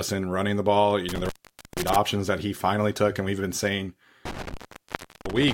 Justin running the ball, you options that he finally took, and we've been saying, weeks